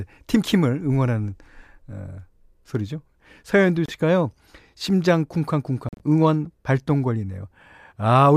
팀킴을 응원하는 어, 소리죠. 서현두 씨가요. 심장 쿵쾅쿵쾅 응원 발동 걸리네요. 아, 우리